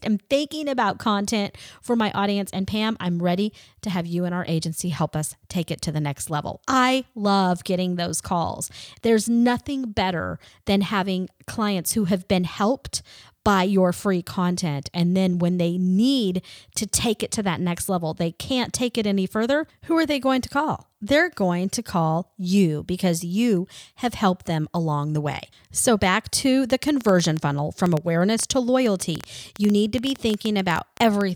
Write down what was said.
am thinking about content for my audience. And Pam, I'm ready to have you and our agency help us take it to the next level. I love getting those calls. There's nothing better than having clients who have been helped by your free content. And then when they need to take it to that next level, they can't take it any further. Who are they going to call? They're going to call you because you have helped them along the way. So, back to the conversion funnel from awareness to loyalty, you need to be thinking about everything